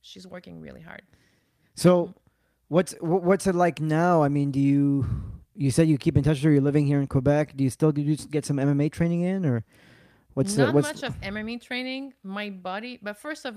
she's working really hard. So, mm-hmm. what's what's it like now? I mean, do you you said you keep in touch with her? You're living here in Quebec. Do you still you get some MMA training in, or what's not the, what's much th- of MMA training? My body, but first of